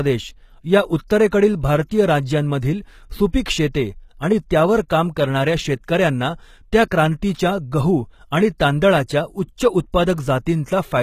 प्रदेश या उत्तरेकडील भारतीय राज्यांमधील सुपीक शेते आणि त्यावर काम करणाऱ्या शेतकऱ्यांना त्या क्रांतीच्या गहू आणि तांदळाच्या उच्च उत्पादक जातींचा